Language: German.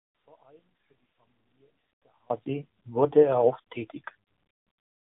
Esterházy wurde er oft tätig.